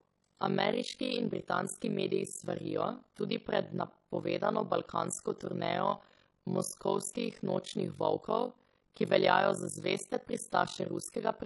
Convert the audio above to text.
Ameriški in britanski mediji svarijo tudi pred napovedano balkansko turnejo moskovskih nočnih volkov, ki veljajo za zveste pristaše ruskega